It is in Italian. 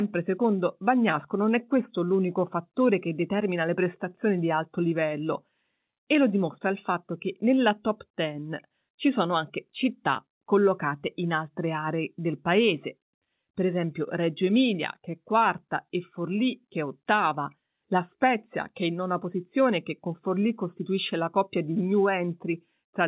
secondo Bagnasco non è questo l'unico fattore che determina le prestazioni di alto livello e lo dimostra il fatto che nella top 10 ci sono anche città collocate in altre aree del paese. Per esempio Reggio Emilia, che è quarta, e Forlì, che è ottava, La Spezia, che è in nona posizione, che con Forlì costituisce la coppia di new entry tra